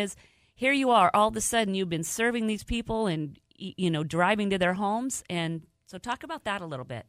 here you are all of a sudden you've been serving these people and you know driving to their homes and so talk about that a little bit.